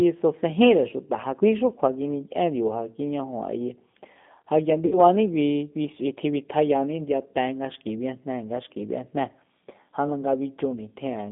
sasenjíre ngat'a ja kuixu kjua kinik'ien ja ki'ñajo ayi ja k'ia ndibani kui- kui xi tjibitjayaní ndiyate nga xki biejnée nga xki biejnée janda nga fichu nitjin'e